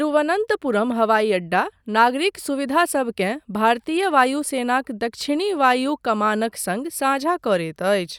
तिरुवनन्तपुरम हवाई अड्डा नागरिक सुविधासबकेँ भारतीय वायुसेनाक दक्षिणी वायु कमानक सङ्ग साझा करैत अछि।